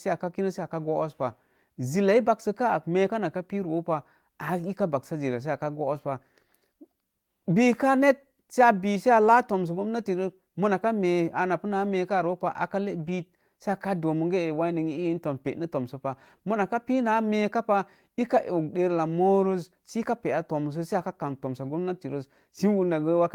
sə a ka kənə sə akə goos pa jilla e̱e baksəka ak, me̱eka nakə pu roopa, n ka baksa jilla səa goos pa. Bii ka net sə a biisə a lāa toms gomnati ves, monaka muna ka me̱e, ana pu naa mee̱ka roo pa, aka le̱e biid sə aka lee bid sə doo monge, waine neetoma peene tomso pa, mona ka pi naa meeka pa ika ag lerulla moo rəs si ina pe̱ēa tomso sə aka kams tomsa gomnati rəs, sə una gə wakate